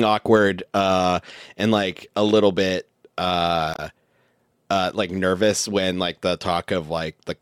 awkward uh, and like a little bit uh, uh, like nervous when like the talk of like the